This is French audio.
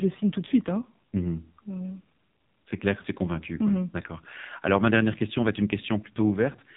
je signe tout de suite. Hein. Mmh euh. C'est clair que tu es convaincu. Mmh D'accord. Alors, ma dernière question va être une question plutôt ouverte.